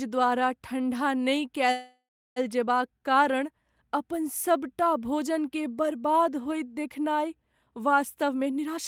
द्वारा ठण्डा नहि कएल जएबाक कारण अपन सबटा भोजनकेँ बर्बाद होइत देखनाइ वास्तवमे